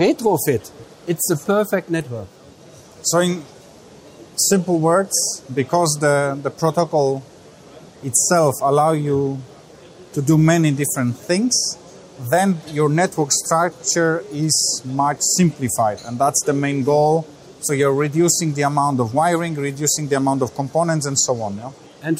retrofit, it's the perfect network. So in simple words, because the, the protocol itself allow you to do many different things, then your network structure is much simplified. And that's the main goal so you're reducing the amount of wiring, reducing the amount of components and so on. Yeah? And